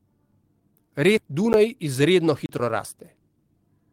Res Dunaj izredno hitro raste.